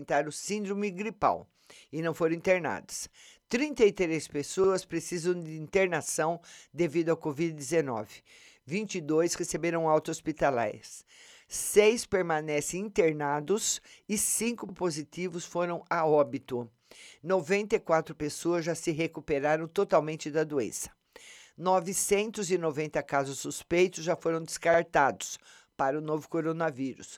síndrome gripal e não foram internados. 33 pessoas precisam de internação devido à Covid-19. 22 receberam alta hospitalares. Seis permanecem internados e cinco positivos foram a óbito. 94 pessoas já se recuperaram totalmente da doença. 990 casos suspeitos já foram descartados para o novo coronavírus,